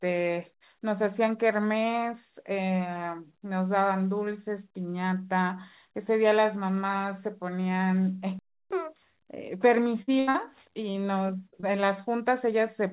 este, nos hacían kermés, eh, nos daban dulces, piñata. Ese día las mamás se ponían eh, eh, permisivas y nos, en las juntas ellas se